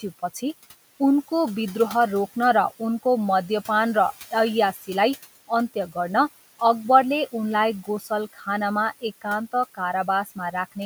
मृत्युपछि, उनको विद्रोह रोक्न र उनको मद्यपान र ऐयासीलाई अन्त्य गर्न, अकबरले उनलाई गोसलखानामा एकान्त करावासमा राख्ने